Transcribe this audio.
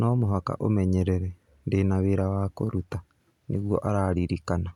No mũhaka ũmenyerere, ndĩna wĩra wa kũruta, nĩguo araririkana.